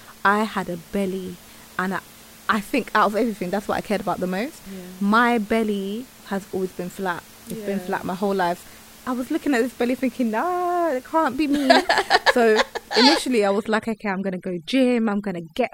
I had a belly and I, I think out of everything, that's what I cared about the most. Yeah. My belly has always been flat. It's yeah. been flat my whole life. I was looking at this belly thinking, nah, it can't be me. so initially I was like, okay, I'm going to go gym. I'm going to get